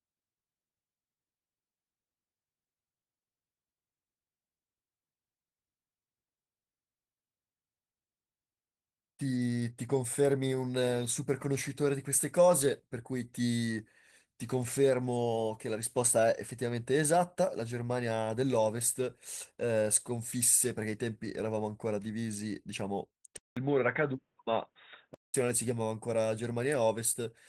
ti, ti confermi un eh, super conoscitore di queste cose, per cui ti, ti confermo che la risposta è effettivamente esatta. La Germania dell'Ovest eh, sconfisse, perché ai tempi eravamo ancora divisi, diciamo, cioè il muro era caduto, ma la nazionale si chiamava ancora Germania Ovest